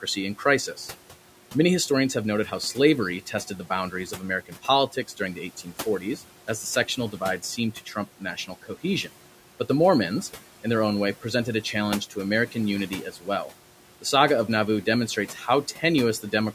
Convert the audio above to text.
in crisis. Many historians have noted how slavery tested the boundaries of American politics during the 1840s, as the sectional divide seemed to trump national cohesion. But the Mormons, in their own way, presented a challenge to American unity as well. The saga of Nauvoo demonstrates how tenuous the democratic